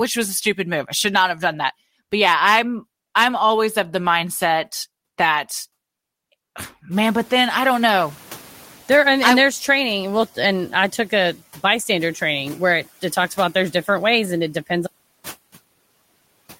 which was a stupid move. I should not have done that. But yeah, I'm I'm always of the mindset that man. But then I don't know there and, and I, there's training. Well, and I took a bystander training where it, it, talks about there's different ways, and it depends